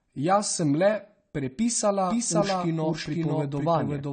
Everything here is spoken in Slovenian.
Jaz sem le prepisala Urškino pripovedovanje.